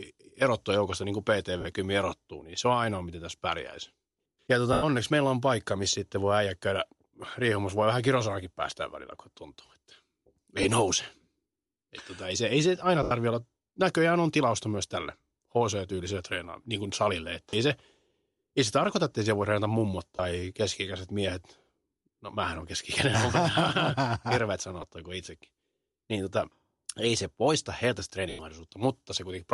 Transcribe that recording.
erottua joukosta niin kuin PTV 10 erottuu, niin se on ainoa, miten tässä pärjäisi. Ja tota, onneksi meillä on paikka, missä sitten voi äijä käydä riehumassa. Voi vähän kirosanakin päästään välillä, kun tuntuu, että ei nouse. Et tota, ei, se, ei se aina tarvi olla, näköjään on tilausta myös tälle HC-tyyliselle treenaan, niin kuin salille. Että ei se, ei se tarkoita, että siellä voi treenata mummot tai keski miehet. No mähän on keski Hirveät sanoa kuin itsekin. Niin tota, ei se poista heiltä treenimahdollisuutta, mutta se kuitenkin